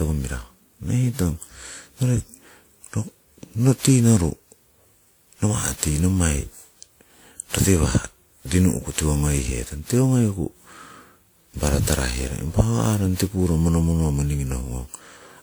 toku mirahu onohitong. tii noru nawa' tii nommai rotiwah rinu'ku tiwo ngoihetong, tiwo ngoiku impa ro taraherong, impa ho aarung tipuro mono monomo ningi nohungong, ho